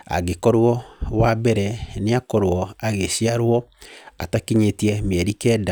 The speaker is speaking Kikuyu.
angĩkorwo wambere nĩakorwo agĩciarwo atakinyĩtie mĩeri kenda,